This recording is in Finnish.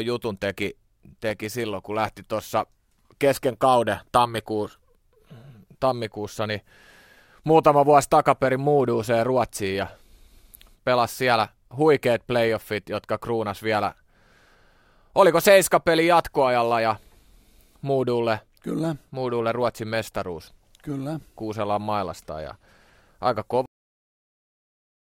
jutun teki, teki silloin, kun lähti tuossa kesken kauden tammikuussa, tammikuussa niin muutama vuosi takaperin muuduuseen Ruotsiin ja pelasi siellä huikeat playoffit, jotka kruunas vielä, oliko seiskapeli jatkoajalla ja Muudulle, Kyllä. Muudulle Ruotsin mestaruus. Kyllä. Kuusellaan mailasta ja aika kova,